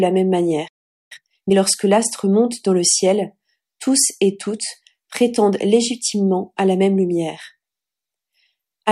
la même manière, mais lorsque l'astre monte dans le ciel, tous et toutes prétendent légitimement à la même lumière. À